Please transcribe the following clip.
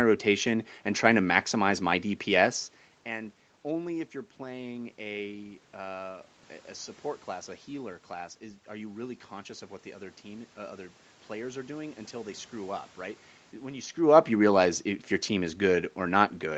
rotation and trying to maximize my DPS. And only if you're playing a uh, a support class, a healer class, is are you really conscious of what the other team, uh, other players are doing until they screw up, right? When you screw up, you realize if your team is good or not good